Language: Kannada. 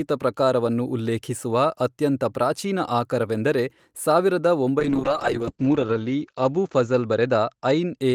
ಪ್ರಕಾರವನ್ನು ಉಲ್ಲೇಖಿಸುವ ಅತ್ಯಂತ ಪ್ರಾಚೀನ ಆಕರವೆಂದರೆ ಸಾವಿರದ ಒಂಬೈನೂರ ಐವತ್ಮೂರರಲ್ಲಿ ಅಬು ಫಜಲ್ ಬರೆದ ಐನ್ ಎ